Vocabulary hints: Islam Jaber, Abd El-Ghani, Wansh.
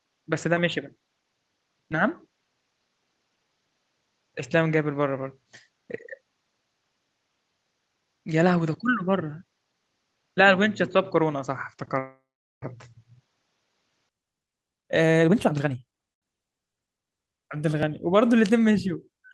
بس ده مشي بقى نعم اسلام جابر بره برضه يا لهوي ده كله بره لا الونش اتصاب كورونا صح افتكرت آه الونش وعبد الغني عبد الغني وبرضه الاثنين مشيوا